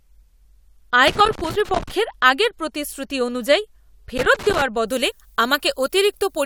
আয়কর কর্তৃপক্ষের আগের প্রতিশ্রুতি অনুযায়ী ফেরত দেওয়ার বদলে আমাকে অতিরিক্ত